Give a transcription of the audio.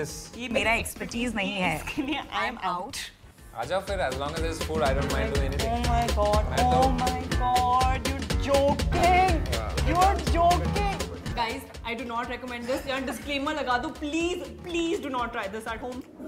This ये मेरा expertise नहीं है आई एम आउट आजा फिर as long as there's food, I don't mind doing anything. Oh my god! Oh तो- my god! You're joking! Yeah. You're joking! Guys, I do not recommend this. यहाँ disclaimer लगा दो. Please, please do not try this at home.